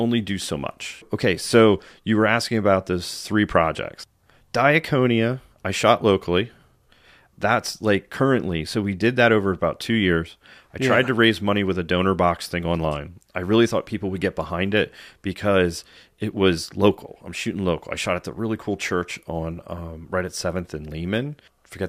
only do so much. Okay, so you were asking about those three projects. Diaconia, I shot locally. That's like currently, so we did that over about 2 years. I yeah. tried to raise money with a donor box thing online. I really thought people would get behind it because it was local. I'm shooting local. I shot at the really cool church on um, right at Seventh and Lehman. Forget